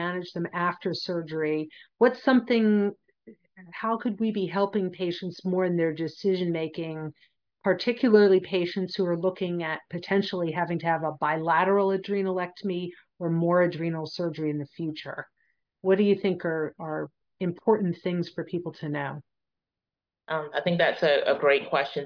manage them after surgery, what's something how could we be helping patients more in their decision making, particularly patients who are looking at potentially having to have a bilateral adrenalectomy or more adrenal surgery in the future? What do you think are, are important things for people to know? Um, I think that's a, a, great question.